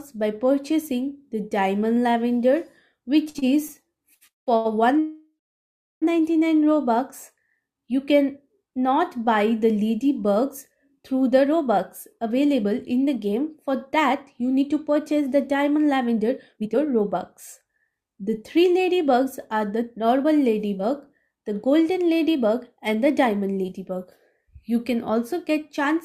by purchasing the diamond lavender which is for 199 robux. You can not by the ladybugs through the Robux available in the game. For that, you need to purchase the diamond lavender with your Robux. The three ladybugs are the normal ladybug, the golden ladybug and the diamond ladybug. You can also get chances